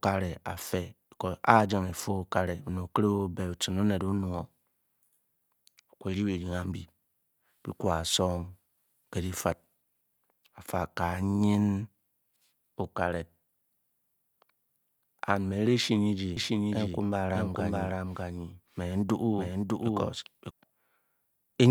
unkale ofe le becor ar'gar fe inkale onel ohele ofin o'nel onuk oh odibadin kabi okua song ke le fel tig ka yen oquale and mele